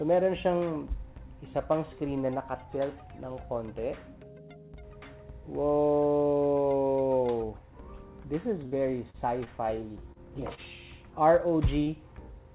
meron siyang isa pang screen na nakatilt ng konti. Whoa! This is very sci-fi-ish. ROG